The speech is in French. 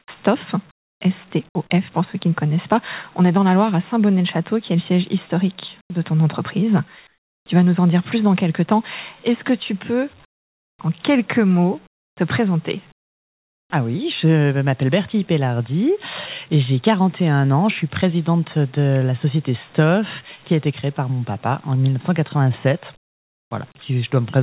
STOF, S-T-O-F, pour ceux qui ne connaissent pas. On est dans la Loire à Saint-Bonnet-le-Château qui est le siège historique de ton entreprise. Tu vas nous en dire plus dans quelques temps. Est-ce que tu peux, en quelques mots, te présenter ah oui, je m'appelle Bertie Pellardi et j'ai 41 ans. Je suis présidente de la société Stoff qui a été créée par mon papa en 1987. Voilà, si je dois me